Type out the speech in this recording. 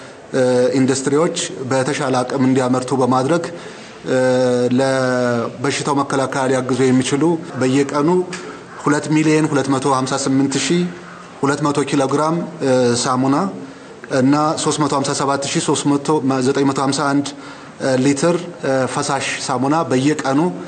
ኢንዱስትሪዎች በተሻለ አቅም እንዲያመርቱ በማድረግ ለበሽታው መከላከያ ሊያግዙ የሚችሉ በየቀኑ 2 ሚሊዮን 258200 ኪሎ ግራም ሳሙና እና 357951 ሊትር ፈሳሽ ሳሙና በየቀኑ